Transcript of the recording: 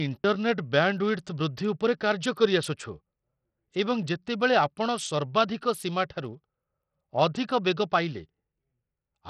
internet bandwidth ବୃଦ୍ଧି ଉପରେ କାର୍ଯ୍ୟ କରିଆସୁଛୁ, ଏବଂ ଯେତେବେଳେ ଆପଣ ସର୍ବାଧିକ ସୀମାଠାରୁ ଅଧିକ ବେଗ ପାଇଲେ